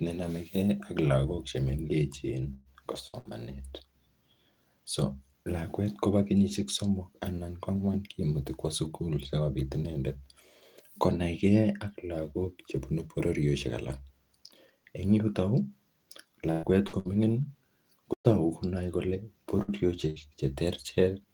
nenomekee ak lagok chemengechen kosomanet so lakwet kobo kenyishek somok anan kwangwan kimuti kwo sugul sikobit inendet konai kee ak lagok chebo bororioshek alak, en yuto yu lakwet komingin kotor konoe kole bororioshek ichechu